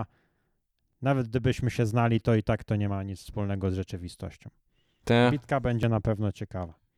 nawet gdybyśmy się znali, to i tak to nie ma nic wspólnego z rzeczywistością. Te... Bitka będzie na pewno ciekawa.